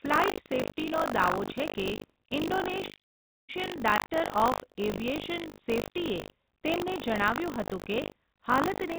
flight સેફ્ટીનો દાવો છે કે ઇન્ડોનેશિયન ડાયરેક્ટર ઓફ એવિએશન સેફ્ટીએ તેમને જણાવ્યુંં હતું કે, હાલતને